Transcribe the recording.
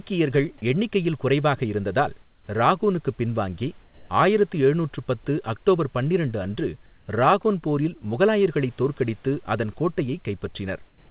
சீக்கியர்கள் எண்ணிக்கையில் குறைவாக இருந்ததால் ராகோனுக்குப் பின்வாங்கி, ஆயிரத்து எழுநூற்று பத்து அக்டோபர் பன்னிரண்டு அன்று ராகோன் போரில் முகலாயர்களைத் தோற்கடித்து அதன் கோட்டையைக் கைப்பற்றினர்.